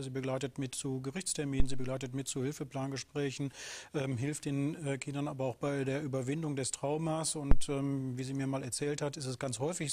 begleitet mit zu Gerichtsterminen, sie begleitet mit zu Hilfeplangesprächen, ähm, hilft den äh, Kindern aber auch bei der Überwindung des Traumas. Und wie sie mir mal erzählt hat, ist es ganz häufig